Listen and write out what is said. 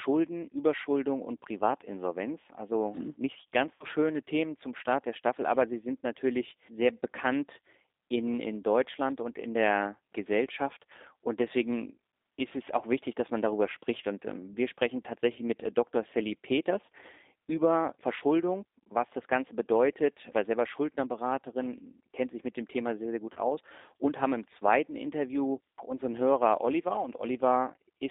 Schulden, Überschuldung und Privatinsolvenz. Also mhm. nicht ganz schöne Themen zum Start der Staffel, aber sie sind natürlich sehr bekannt in, in Deutschland und in der Gesellschaft. Und deswegen ist es auch wichtig, dass man darüber spricht. Und ähm, wir sprechen tatsächlich mit äh, Dr. Sally Peters über Verschuldung, was das Ganze bedeutet, war selber Schuldnerberaterin, kennt sich mit dem Thema sehr, sehr gut aus und haben im zweiten Interview unseren Hörer Oliver und Oliver ist